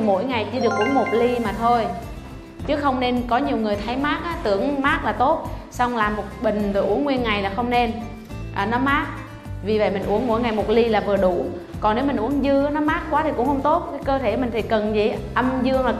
mỗi ngày chỉ được uống một ly mà thôi chứ không nên có nhiều người thấy mát á, tưởng mát là tốt xong làm một bình rồi uống nguyên ngày là không nên à, nó mát vì vậy mình uống mỗi ngày một ly là vừa đủ còn nếu mình uống dư nó mát quá thì cũng không tốt cái cơ thể mình thì cần gì âm dương là